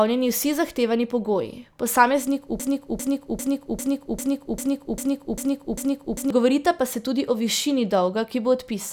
izpolnjeni vsi zahtevani pogoji, posameznik dogovorita pa se tudi o višini dolga, ki bo odpisan.